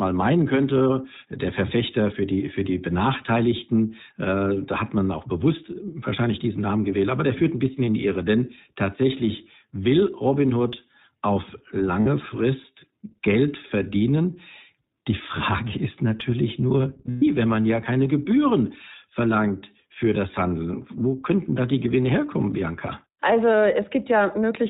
meinen könnte, der Verfechter für die, für die Benachteiligten. Äh, da hat man auch bewusst wahrscheinlich diesen Namen gewählt, aber der führt ein bisschen in die Irre, denn tatsächlich will Robin Hood auf lange Frist Geld verdienen. Die Frage ist natürlich nur, wie, wenn man ja keine Gebühren verlangt für das Handeln. Wo könnten da die Gewinne herkommen, Bianca? Also es gibt ja